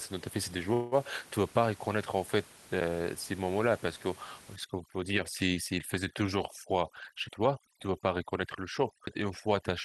passé dans ta vie c'est des joies, tu vas pas reconnaître en fait euh, ces moments-là parce que ce qu'on peut dire, si s'il faisait toujours froid chez toi, tu vas pas reconnaître le chaud. fait, une fois t'as chaud,